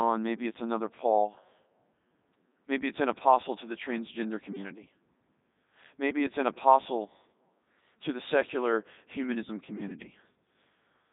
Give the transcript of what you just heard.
on. Maybe it's another Paul. Maybe it's an apostle to the transgender community. Maybe it's an apostle to the secular humanism community.